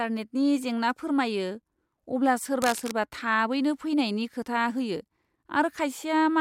इन्टारनेटनि जेंना फोरमायो अब्ला सोरबा सोरबा थाबैनो फैनायनि खोथा होयो आरो खायसेआ